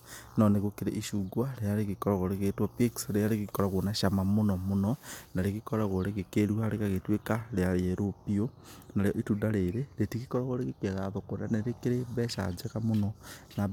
no nĩ gũkĩrĩ icungwa, rĩrĩa rĩgĩkoragwo rĩgĩgĩtwo pix rĩrĩa rĩgĩkoragwo na cama mũno mũno na rĩgĩkoragwo rĩgĩkĩruha rĩgatuĩka rĩa yellow piũ narĩo itunda rĩrĩ, rĩtigĩkoragwo rĩgĩkiaga thoko na nĩ rĩkĩrĩ mbeca njega mũno, na